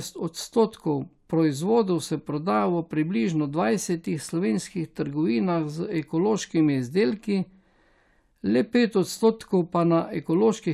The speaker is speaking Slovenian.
odstotkov proizvodov se proda v približno dvajsetih slovenskih trgovinah z ekološkimi izdelki, le pet odstotkov pa na ekoloških